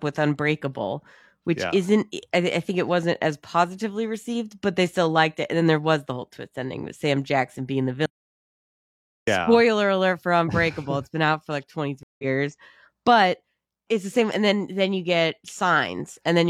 with Unbreakable which yeah. isn't I, th- I, think it wasn't as positively received but they still liked it and then there was the whole twist ending with sam jackson being the villain yeah spoiler alert for unbreakable it's been out for like 23 years but it's the same and then then you get signs and then